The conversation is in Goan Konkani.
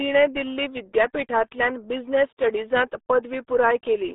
तिणें दिल्ली विद्यापीठांतल्यान बिझनेस स्टडीजांत पदवी पुराय केली.